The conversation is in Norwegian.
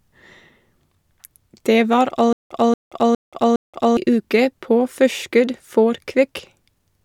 Det var uke på forskudd for Kvik.